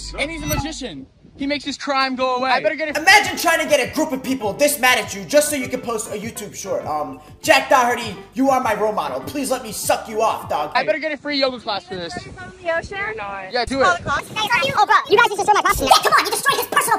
And he's a magician. He makes his crime go away. I better get it. Imagine trying to get a group of people this mad at you just so you can post a YouTube short. Um, Jack Doherty, you are my role model. Please let me suck you off, dog. I better get a free yoga class for this. Yeah, do it. Oh, bro, you guys just destroyed my property. Now. Yeah, come on. You destroyed his personal